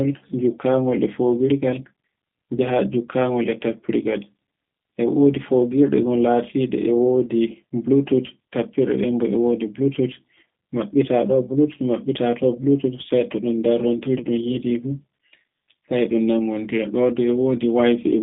jukkangol e fogirgal, njaha jukkagol e tappirgal. E wodi fogirɗe latiɗe e wodi bluethooth tappirɗe ɗen bo e wodi bluethooth mabbita bo bluethooth maɓɓita to bluethooth sai to ɗun darrontiri dun yidi fu. sai ɗun nangontira dodi e wudi wifi e